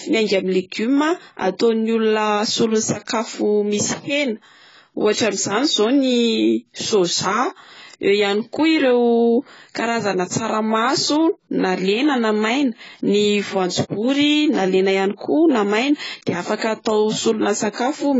miainga amin'ny legioma ataon'ny olona solon'ny sakafo misy hena. Ohatra amin'izany zao ny soja, eo ihany koa ireo karazana tsaramaso na lena na maina, ny voajobory na lena ihany koa na maina de afaka atao solona sakafo